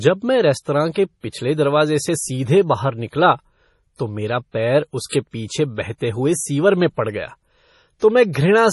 जब मैं रेस्तरां के पिछले दरवाजे से सीधे बाहर निकला तो मेरा पैर उसके पीछे बहते हुए सीवर में पड़ गया तो मैं घृणा